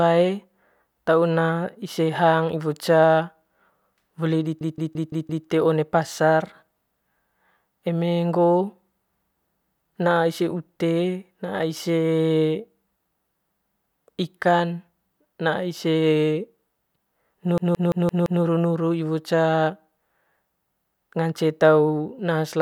wae tau te na'a dise hang iwo ca weli dite one pasar eme ngoo eme ngoo na'a ise ute na'a ise ikan naa ise nuru nuru iwo ca ngance tau naa